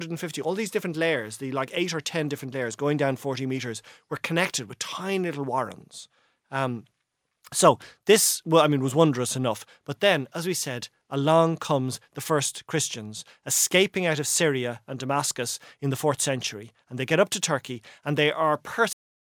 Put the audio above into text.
150, all these different layers, the like eight or ten different layers going down 40 meters, were connected with tiny little warrens. Um, so this, well, I mean, was wondrous enough. But then, as we said, along comes the first Christians escaping out of Syria and Damascus in the fourth century, and they get up to Turkey and they are persecuted.